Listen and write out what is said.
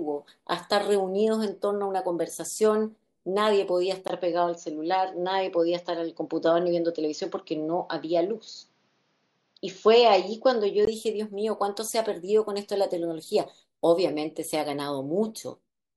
a estar reunidos en torno a una conversación Nadie podía estar pegado al celular, nadie podía estar al computador ni viendo televisión porque no había luz. Y fue ahí cuando yo dije, Dios mío, ¿cuánto se ha perdido con esto de la tecnología? Obviamente se ha ganado mucho,